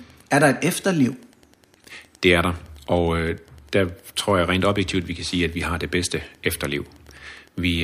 er der et efterliv? Det er der, og øh, der tror jeg rent objektivt, vi kan sige, at vi har det bedste efterliv. Vi,